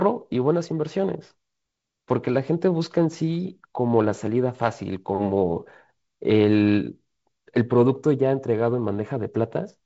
y buenas inversiones, porque la gente busca en sí como la salida fácil, como el, el producto ya entregado en bandeja de plata,